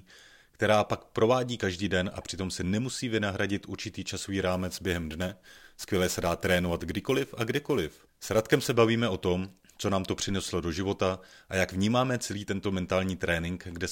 která pak provádí každý den a přitom si nemusí vynahradit určitý časový rámec během dne. Skvěle se dá trénovat kdykoliv a kdekoliv. S Radkem se bavíme o tom, co nám to přineslo do života a jak vnímáme celý tento mentální trénink, kde